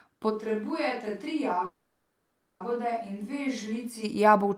Potrebujete tri jagode in dve žlici